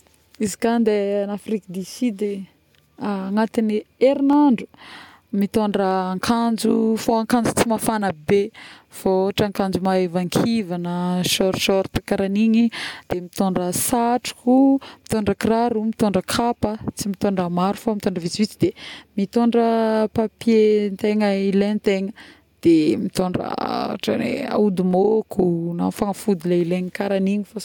izy ka andeha en afrique du sud agnatin'herinandro mitondra akanjo, fô akanjo tsy mafagna be fô ôhatra akanjo maivankivagna shor- short kara igny, de mitôndra satroko, mitôndra kiraro, mitôndro kapa, tsy mitôndra maro fa vitsivitsy de mitôndra papier-ntegna le tegna ilaign-tegna, de mitôndra˂noise˃ ôhatra hoe aody môko na fagnafody ilaigny kara igny fa